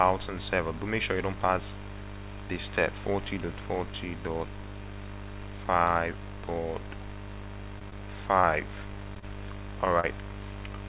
route and server but make sure you don't pass this step 40.40.5.5 alright